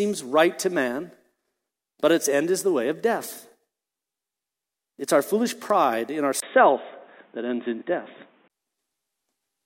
seems right to man, but its end is the way of death. It's our foolish pride in ourself that ends in death.